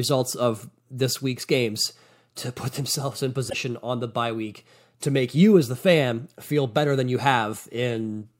results of this week's games to put themselves in position on the bye week to make you as the fan feel better than you have in